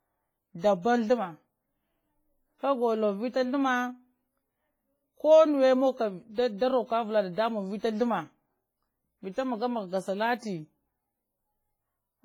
daban ghluma, ka golo vita ghluma əla, ko nuwə nughuka əh da roka avula dadamuŋ vita ghluwa vita maga-magaka salati